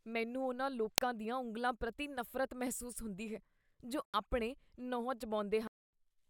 ਮੈਨੂੰ ਉਨ੍ਹਾਂ ਲੋਕਾਂ ਦੀਆਂ ਉਂਗਲਾਂ ਪ੍ਰਤੀ ਨਫ਼ਰਤ ਮਹਿਸੂਸ ਹੁੰਦੀ ਹੈ ਜੋ ਆਪਣੇ ਨਹੁੰ ਚਬਾਉਂਦੇ